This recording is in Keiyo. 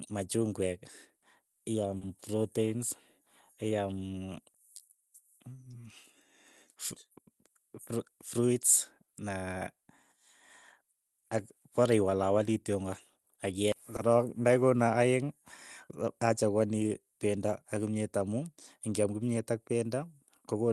macchungwek, iaam proteina, iaam fu- fru- fruits na ak pora iwalwali kityongan akie korook nda kikona aeng' a- a achakuani pendo ak kimyet amu ingiaam kimyet ak pendo kokoniin